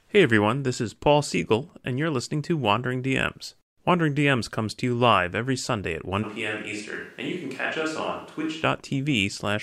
Hey everyone, this is Paul Siegel, and you're listening to Wandering DMs. Wandering DMs comes to you live every Sunday at 1 p.m. Eastern, and you can catch us on twitch.tv slash